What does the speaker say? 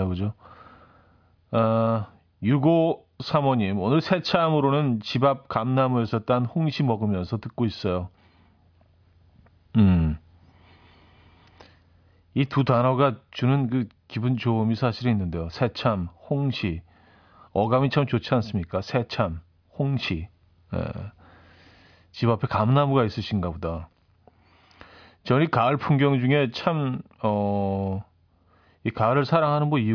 그죠? 아, 6고 사모님, 오늘 새참으로는 집 앞 감나무에서 딴 홍시 먹으면서 듣고 있어요. 음. 이 두 단어가 주는 그 기분 좋음이 사실은 있는데요. 새참, 홍시. 어감이 참 좋지 않습니까? 새참, 홍시. 예. 집 앞에 감나무가 있으신가 보다. 저는 이 가을 풍경 중에 참, 어, 이 가을을 사랑하는 뭐 이유가